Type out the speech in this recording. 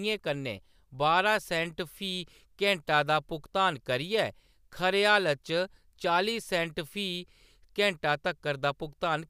कन्नै बारां सेंट फी घैंटा दा भुगतान करियै खरे हलात च चाली सेंट फी घैंटा तक्कर दा भुगतान